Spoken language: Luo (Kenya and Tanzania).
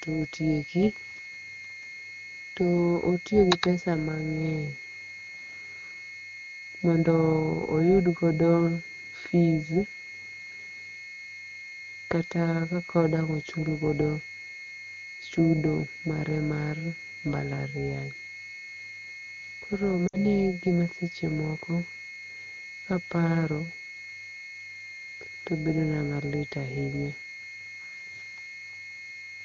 otieki, to otiyo gi pesa mang'eny mondo oyud godo fees kata kako dang' ochul godo chudo mare mar mbalariany. Koro manegima sechemoko kaparo to bedo na malit ahinya.